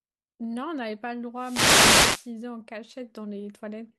Non, on n'avait pas le droit, mais moi je l'utilisais en cachette dans les toilettes.